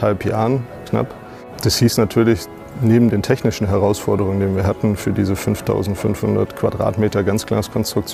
Jahren knapp. Das hieß natürlich, neben den technischen Herausforderungen, die wir hatten für diese 5500 Quadratmeter Ganzglaskonstruktion,